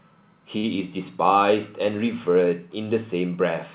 he is despised and revered in the same breath